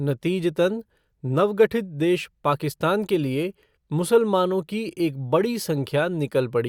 नतीजतन, नवगठित देश पाकिस्तान के लिए मुसलमानों की एक बड़ी संख्या निकल पड़ी।